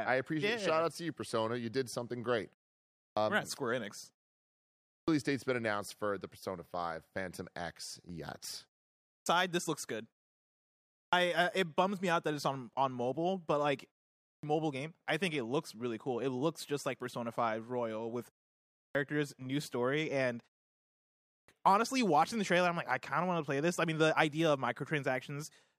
it. I appreciate. Yeah. It. Shout out to you, Persona. You did something great. Um, We're at Square Enix. release date's been announced for the Persona Five Phantom X yet. aside, this looks good. I, I it bums me out that it's on on mobile, but like mobile game, I think it looks really cool. It looks just like Persona 5 Royal with characters, new story, and honestly watching the trailer i'm like i kind of want to play this i mean the idea of microtransactions